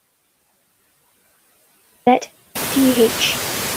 Z T H